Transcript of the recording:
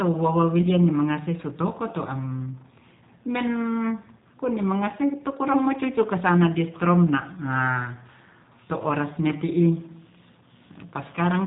wowowilian mangase su toko to am me kuni mangase tu kurang macucu kasana di strom na to oras ne ti i pas skarang